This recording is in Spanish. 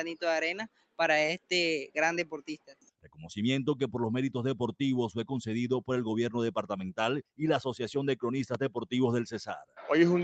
granito de arena para este gran deportista. Reconocimiento que por los méritos deportivos fue concedido por el gobierno departamental y la Asociación de Cronistas Deportivos del Cesar. Hoy es un